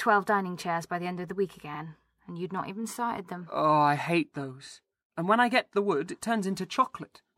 12 dining chairs by the end of the week again? And you'd not even started them. Oh, I hate those. And when I get the wood, it turns into chocolate,